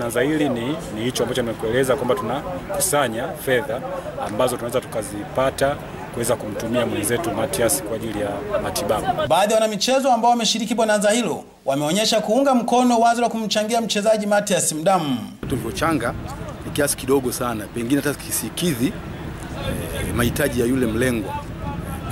bonanza hili ni, ni hicho ambacho nimekueleza kwamba tunakusanya fedha ambazo tunaweza tukazipata kuweza kumtumia mwenzetu Matias kwa ajili ya matibabu. Baadhi ya wanamichezo ambao wameshiriki bonanza hilo wameonyesha kuunga mkono wazo la kumchangia mchezaji Matias Mdamu. Tulivyochanga ni kiasi kidogo sana, pengine hata kisikidhi e, mahitaji ya yule mlengwa.